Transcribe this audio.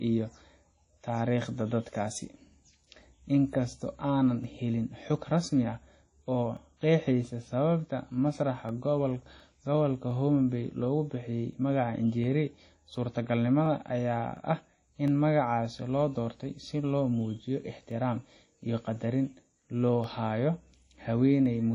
iyo taariikhda dadkaas. Inkastoo aanan helin xog rasmi ah oo qeexaysa sababta masraxa gobolka Homa Bay loogu bixiyay magaca Njeri, suurtagalnimada ayaa ah in magacaas loo doortay si loo muujiyo ixtiraam iyo qadarin loo hayo haweeney